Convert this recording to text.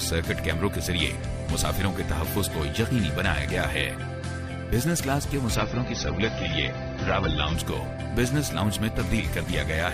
circuit कैमरों के जरिए मुसाफिरों के तहफ़ को यकीनी बनाया गया है बिजनेस क्लास के मुसाफिरों की सहूलत के लिए ट्रैवल लाउंज को बिजनेस लाउंज में तब्दील कर दिया गया